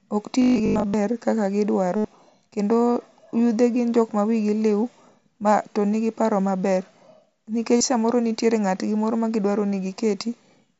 ok tinegi maber kaka gidwaro. Kendo yudhe gin jok ma wigi liu ma to nigi paro maber, nikech samoro nitiere ng'atgi moro ma gidwaro ni giketi